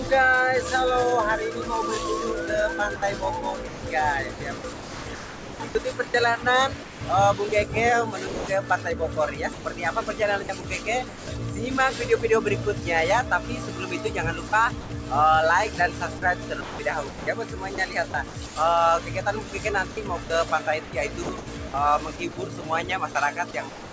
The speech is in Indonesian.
guys Halo hari ini mau menuju ke Pantai ya guys ya semuanya Ikuti perjalanan uh, Bung Keke menuju ke Pantai Bokor ya Seperti apa perjalanannya Bung Keke Simak video-video berikutnya ya Tapi sebelum itu jangan lupa uh, like dan subscribe terlebih dahulu ya buat semuanya lihatlah uh, kegiatan Bung Keke nanti mau ke pantai itu yaitu uh, menghibur semuanya masyarakat yang